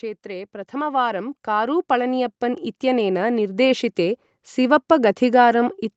प्रथमवारं कारु पळनियप्पन् इत्यनेन निर्देशिते सिवप्पगथिगारम्